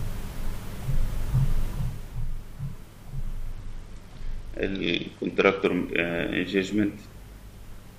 الكونتراكتور انجيجمنت آه،